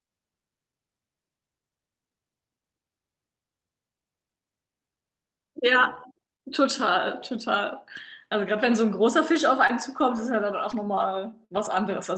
Ja, total, total. Also gerade wenn so ein großer Fisch auf einen zukommt, ist ja dann auch nochmal was anderes. Also